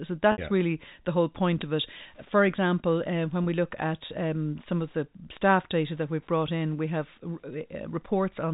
so that's really the whole point of it. For example, uh, when we look at um, some of the staff data that we've brought in, we have r- uh, reports on